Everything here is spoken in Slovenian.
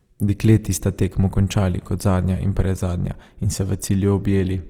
Dekleti sta tekmo končali kot zadnja in predzadnja in se v cilju objeli.